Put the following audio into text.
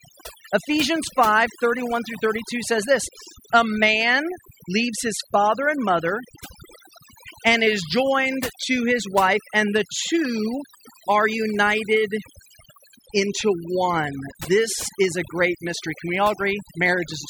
Ephesians 5 31 through 32 says this A man leaves his father and mother and is joined to his wife, and the two are united into one. This is a great mystery. Can we all agree? Marriage is a